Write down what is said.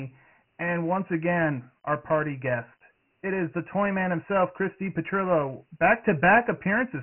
And once again, our party guest. It is the Toyman himself, Chris Petrillo. Back to back appearances,